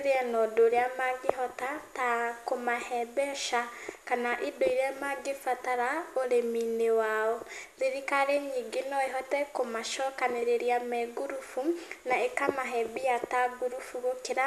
na ũndũ ũrĩa mangĩhota ta kũmahe mbeca kana indo irĩa mangĩbatara ũrĩmi-inĩ wao. Thirikari ningĩ no ĩhote kũmacokanĩrĩria me ngurubu na ĩkamahe mbia ta ngurubu, gũkĩra